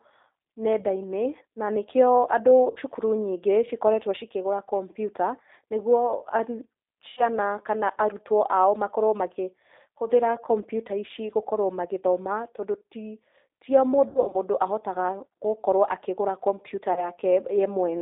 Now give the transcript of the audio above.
nenda-inĩ, na nĩ kĩo andũ, cukuru nyingĩ cikoretwo cikĩgũra kompiuta, nĩguo ciana kana arutwo ao makorwo magĩhũthĩra kompiuta ici gũkorwo magĩthoma, tondũ ti o mũndũ o mũndu ahotaga gũkorwo akĩgũra kompiuta yake ye mwene.